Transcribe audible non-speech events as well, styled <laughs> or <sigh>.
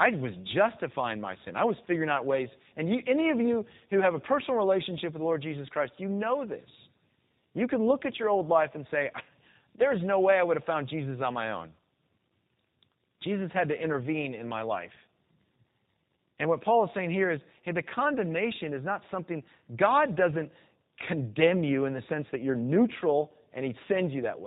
I was justifying my sin. I was figuring out ways. And you, any of you who have a personal relationship with the Lord Jesus Christ, you know this. You can look at your old life and say, <laughs> There's no way I would have found Jesus on my own. Jesus had to intervene in my life. And what Paul is saying here is hey, the condemnation is not something, God doesn't condemn you in the sense that you're neutral and He sends you that